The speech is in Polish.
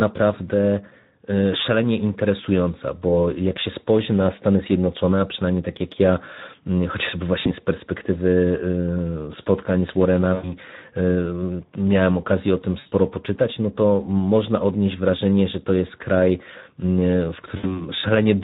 naprawdę Y, szalenie interesująca, bo jak się spojrzy na Stany Zjednoczone, a przynajmniej tak jak ja, mm, chociażby właśnie z perspektywy y, spotkań z Warrenami y, miałem okazję o tym sporo poczytać, no to można odnieść wrażenie, że to jest kraj, w którym szalenie